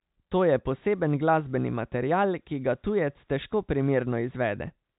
To je poseben glasbeni material, ki ga tujec težko primerno izvede.